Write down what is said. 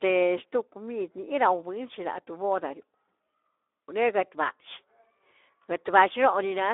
este sto komid nirawbi shla to boda0, neꞌ guetbaꞌsh guetbaꞌshioninaꞌzə